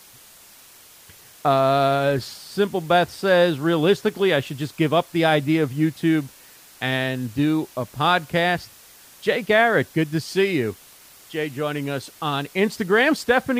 Uh, Simple Beth says, realistically, I should just give up the idea of YouTube and do a podcast. Jay Garrett, good to see you. Jay joining us on Instagram. Stephanie